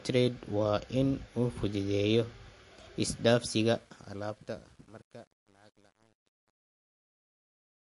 trade wa in qofku jidheyo isdafsiga alabta marka lacag laan jirtoo, wuxuna